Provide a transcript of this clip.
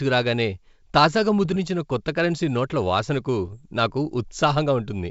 తీసుకురాగానే తాజాగా ముద్రించిన కొత్త కరెన్సీ నోట్ల వాసనకు నాకు ఉత్సాహంగా ఉంటుంది.